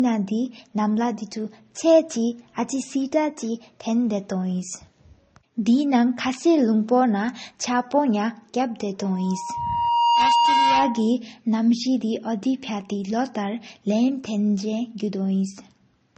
ཁ་ཐ་ཡ་མེ་དེན་དེ་ན་ནམ་ལ་དི་ཆུ་ཆག་གཅིག། ཨ་ཅི་སེ་ཐ་ཅི་གཏའ་དེན་ད་ཏོ་ཨིནས། དེ་ནག་ཁ་ཤ་ལུང་པོ་ན་ཆ་ཕ་ཡ། ཁབ་ད་ཏོའི་ཨིནསཨཱོསཊྲེལིཡ་གི་ནམ་སེ་དི་ཨོ་དེ་པྲ་ཕ། ཏར་ལམ་ཐེན་ཟེན་གུ་དོ་ཨིནས།